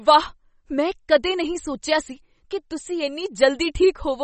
ਵਾਹ! ਮੈਂ ਕਦੇ ਨਹੀਂ ਸੋਚਿਆ ਸੀ ਕੀ ਤੁਸੀਂ ਇੰਨੀ ਜਲਦੀ ਠੀਕ ਹੋਵੋਗੇ।